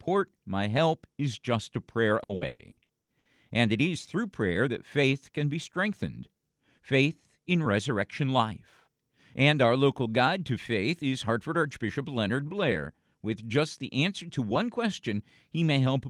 support, my help, is just a prayer away. And it is through prayer that faith can be strengthened faith in resurrection life. And our local guide to faith is Hartford Archbishop Leonard Blair. With just the answer to one question, he may help